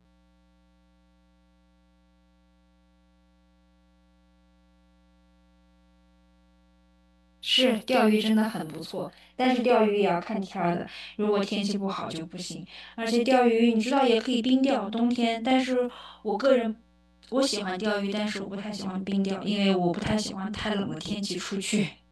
是，钓鱼真的很不错，但是钓鱼也要看天儿的，如果天气不好就不行。而且钓鱼，你知道也可以冰钓，冬天。但是我个人，我喜欢钓鱼，但是我不太喜欢冰钓，因为我不太喜欢太冷的天气出去。